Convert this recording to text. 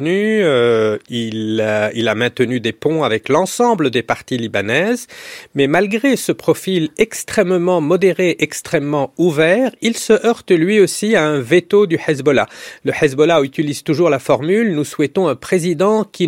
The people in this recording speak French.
reconnu. Euh, il a, maintenu des ponts avec l'ensemble des partis libanaises, mais malgré ce profil extrêmement modéré, extrêmement ouvert, il se heurte lui aussi à un veto du Hezbollah. Le Hezbollah utilise toujours la formule nous souhaitons un président qui